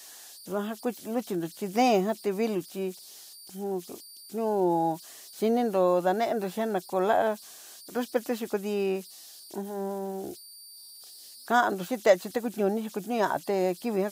nraja kuti luxhi nró chí deen ján ti vilú xhí ngu ño'o xhinin'nró danen'nro xhian nrako lá'a nrupeto'ó xhí kudii ho o on kandó xhínte akuñondí kuni'a, tekivii